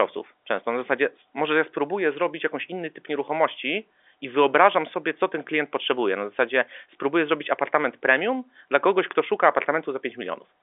często. Na zasadzie, może ja spróbuję zrobić jakiś inny typ nieruchomości, i wyobrażam sobie, co ten klient potrzebuje. Na zasadzie spróbuję zrobić apartament premium dla kogoś, kto szuka apartamentu za 5 milionów.